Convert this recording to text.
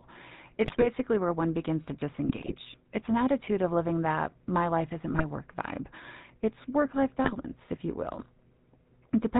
It's basically where one begins to disengage. It's an attitude of living that my life isn't my work vibe. It's work life balance, if you will. Depending